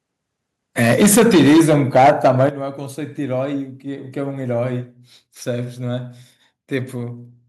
É, e satiriza um bocado também, não é? O conceito de herói, o que, o que é um herói, percebes, não é? Tipo.